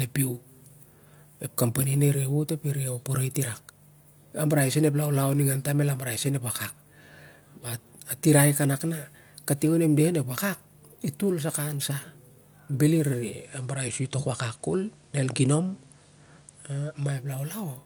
ep piu ep company ni re wot ap i operate irak i ambrai soi ep laulau ningan taim i ambrai seu ep akak bat a tirai kanak na kating onep deh na i wakak to sakan sa bel i rere ambrai i tok wakak kol i ginom